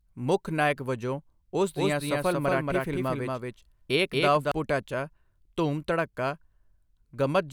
ਮੁੱਖ ਨਾਇਕ ਵਜੋਂ ਉਸ ਦੀਆਂ ਸਫਲ ਮਰਾਠੀ ਫਿਲਮਾਂ ਵਿੱਚ 'ਏਕ ਦਾਵ ਭੂਟਾਚਾ', 'ਧੂਮ ਧੜਕਾ', 'ਗੱਮਤ